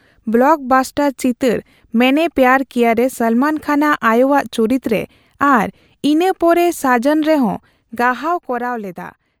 block buster ᱪᱤᱛᱟᱹᱨ ᱢᱮᱭᱱᱮ ᱯᱮᱭᱟᱨ ᱠᱤᱭᱟ ᱨᱮ ᱥᱚᱞᱢᱚᱱ ᱠᱷᱟᱱ ᱟᱜ ᱟᱭᱳᱣᱟᱜ ᱪᱩᱨᱤᱛ ᱨᱮ ᱟᱨ ᱤᱱᱟᱹ ᱯᱚᱨᱮ ᱥᱟᱡᱚᱱ ᱨᱮᱦᱚᱸ ᱜᱟᱦᱟᱣ ᱠᱚᱨᱟᱣ ᱞᱮᱫᱟ